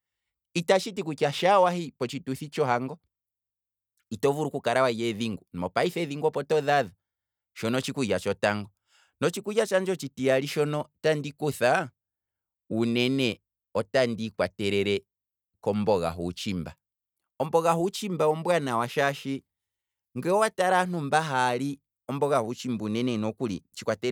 ita tshiti kutya shaa wahi potshituthi tsho hango, ito vulu ku kala walya eedhingu, mopayife eedhingu oko to dhaadha, shono otshikulya tsho tango, notshi kulya tshandje otshi tiyali, notshi kulya tshandje otshi tiyali shono tandi kuthaa, uunene otandi ikwa telele komboga huutshimba, omboga huutshimba ombwaanawa shaashi, ngoo wa tala aantu mba haali omboga huutshimba uunene nokuli, tshiikwatelela